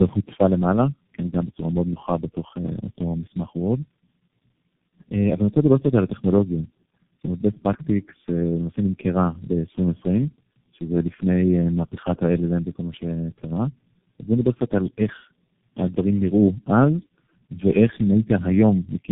הוצפה למעלה, כן, גם בצורה מאוד נוחה בתוך אה, אותו מסמך וורד. אה, אבל אני רוצה לדבר קצת על הטכנולוגיה. זאת אומרת, best practice אה, למעשה נמכרה ב-2020, שזה לפני אה, מהפכת ה-LLM וכל מה שקרה. אז בואו נדבר קצת על איך הדברים נראו אז, ואיך אם היית היום מקים